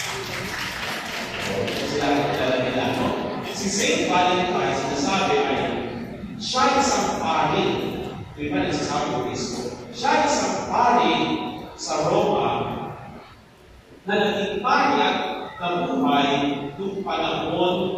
Sila nakakilala nila. No? Si St. Valentine, sinasabi ay siya isang pari. Di ba nagsasabi ko Kristo? Siya isang pari sa Roma na naging pariyak ng buhay noong panahon